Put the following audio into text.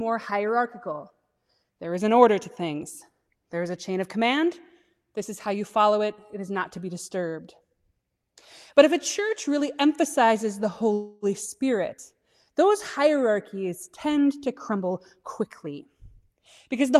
more hierarchical. There is an order to things, there is a chain of command. This is how you follow it, it is not to be disturbed. But if a church really emphasizes the Holy Spirit, those hierarchies tend to crumble quickly. Because the